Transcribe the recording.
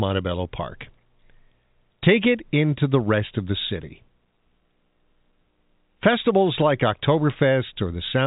Montebello Park. Take it into the rest of the city. Festivals like Oktoberfest or the Sound